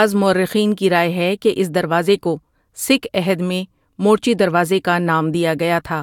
مورخین کی رائے ہے کہ اس دروازے کو سکھ عہد میں مورچی دروازے کا نام دیا گیا تھا ۔